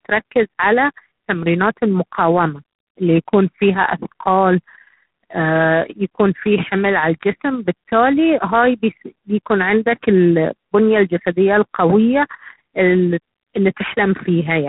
تركز على تمرينات المقاومة الي يكون فيها اثقال ايه يكون فيه حمل على الجسم بالتالي هاي بيكون عندك البنية الجسدية القوية الي تحلم فيها